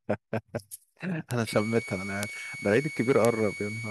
انا شميتها انا عارف. ده العيد الكبير قرب يا نهار